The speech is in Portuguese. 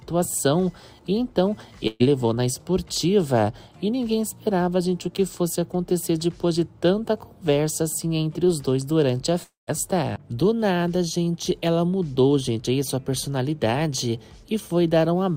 situação. E então ele levou na esportiva. E ninguém esperava, gente, o que fosse acontecer depois de tanta conversa assim entre os dois durante a festa. Do nada, gente, ela mudou, gente, aí sua personalidade e foi dar um